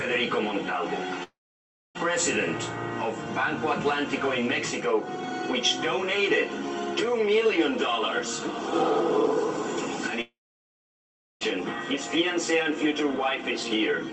Federico Montalvo, President of Banco Atlantico in Mexico, which donated $2 million. his fiancée and future wife is here,